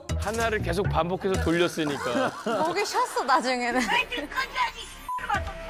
하나를 계속 반복해서 돌렸으니까. 목이 쉬었어 나중에는.